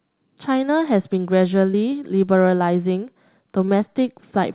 China has been gradually liberalising domestic flight